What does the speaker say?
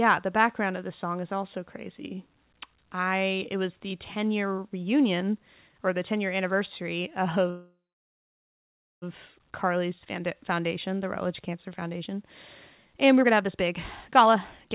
yeah, the background of this song is also crazy. I it was the 10 year reunion or the 10 year anniversary of Carly's foundation, the Rutledge Cancer Foundation and we were gonna have this big gala